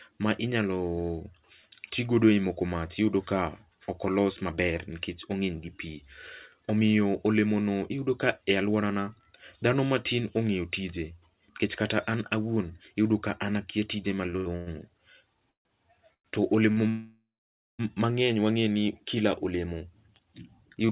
ma inyalo ti godo e moko mach iyudo ka ok olos maber nikech ong'eny gi pi. Omiyo olemono iyudo ka alworana dhano matin ong'eyo tije, nikech kata an awuon iyudo ka akia tije malong'o. To olemo mang'eny wang'eni kila olemo iyudo